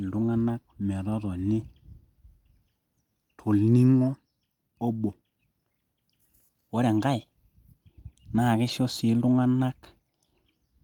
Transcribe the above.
iltung'anak metotoni torning'o obo ore enkai naa keisho sii iltung'anak